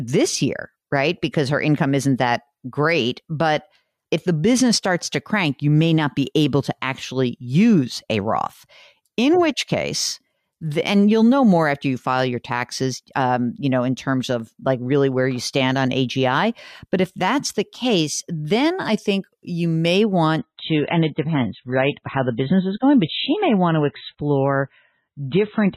it this year, right? Because her income isn't that great. But if the business starts to crank, you may not be able to actually use a Roth, in which case, and you'll know more after you file your taxes, um, you know, in terms of like really where you stand on AGI. But if that's the case, then I think you may want to, and it depends, right, how the business is going, but she may want to explore different